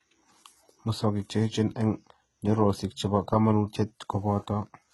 musogik che eecheen eng' nyororosyek che po kamanuutyet koboto: